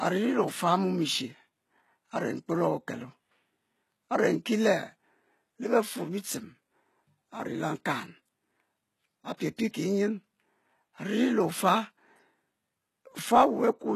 ariri leaofa e'mom le-befuor bitchen ari lenkan apia pie ki nyin, ari ri le ofa ofa awu bekuo